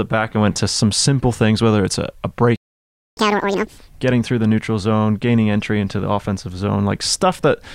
it back and went to some simple things, whether it's a, a breakout or, or, you know, getting through the neutral zone, gaining entry into the offensive zone, like stuff that